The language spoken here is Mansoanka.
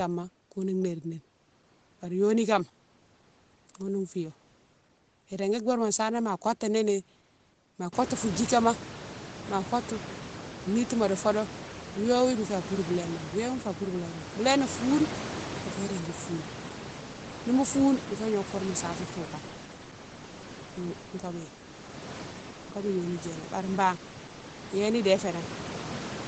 dama koune nérini, bari yoni kama ghounou fiyo irégui boumo sana ma kotini ni, ma kotou fou djikéma, ma kotou nitimo di fodo wiwo wi mo fé an probléma lé, wiwowi mofé an probléma lé, mo léni foune mofé régui foune, nimo foune mo fe gnome foure mo sasi fougane komo yike, komo yike yoni djéna bari bane djéni dé fénan